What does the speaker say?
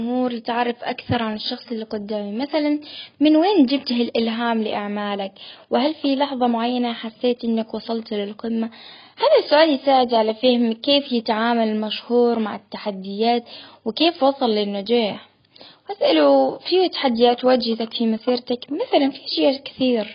الجمهور يتعرف أكثر عن الشخص اللي قدامي، مثلا من وين جبتي هالإلهام لأعمالك؟ وهل في لحظة معينة حسيت إنك وصلت للقمة؟ هذا السؤال يساعد على فهم كيف يتعامل مشهور مع التحديات، وكيف وصل للنجاح؟ أسألوا في تحديات وجهتك في مسيرتك؟ مثلا في أشياء كثير.